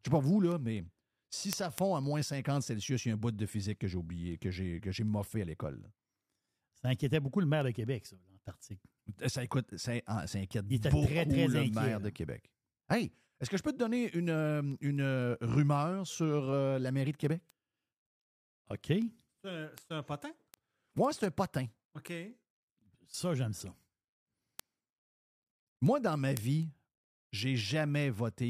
Je sais pas vous, là, mais si ça fond à moins 50 Celsius, il y a un bout de physique que j'ai oublié, que j'ai moffé à l'école. Ça inquiétait beaucoup le maire de Québec, ça, l'Antarctique. Ça, ah, inquiète beaucoup le maire de Québec. Hey, est-ce que je peux te donner une, euh, une euh, rumeur sur euh, la mairie de Québec? OK. C'est un, potin? Moi, c'est un potin. OK. Ça, j'aime ça. Moi, dans ma vie, j'ai jamais voté